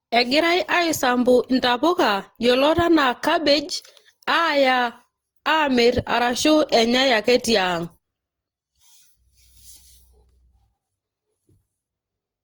Egirae aisampu ntapuka yiolot anaa cabbage aya amir arashu enyai ake tiang.